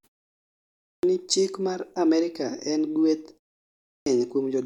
ni chik mar Amerika en gweth mangeny kuom